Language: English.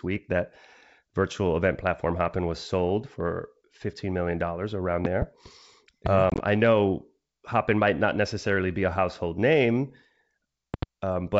week that virtual event platform Hopin was sold for $15 million around there. Mm-hmm. Um, I know Hopin might not necessarily be a household name um,